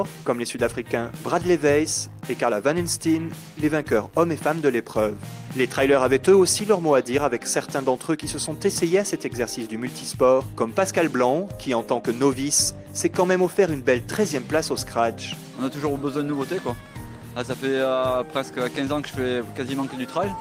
comme les Sud-Africains Bradley Weiss et Carla Van Vanenstein, les vainqueurs hommes et femmes de l'épreuve. Les trailers avaient eux aussi leur mot à dire avec certains d'entre eux qui se sont essayés à cet exercice du multisport, comme Pascal Blanc, qui en tant que novice s'est quand même offert une belle 13e place au scratch. On a toujours besoin de nouveautés quoi. Ah, ça fait euh, presque 15 ans que je fais quasiment que du trail.